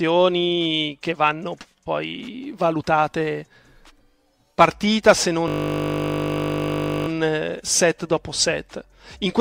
supposizioni che vanno poi valutate partita se non eh, set dopo set. In